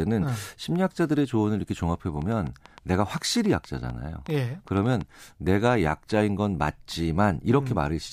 때는 어. 심리학자들의 조언을 이렇게 종합해 보면 내가 확실히 약자잖아요. 예. 그러면 내가 약자인 건 맞지만 이렇게 음. 말을